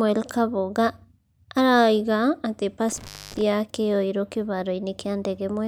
kahũga araiga atĩ yake yoirũo kĩharo-inĩ kĩa ndege